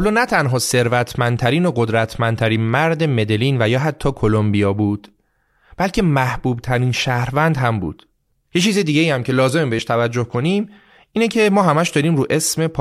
نه تنها ثروتمندترین و قدرتمندترین مرد مدلین و یا حتی کلمبیا بود بلکه محبوب ترین شهروند هم بود یه چیز دیگه هم که لازم بهش توجه کنیم اینه که ما همش داریم رو اسم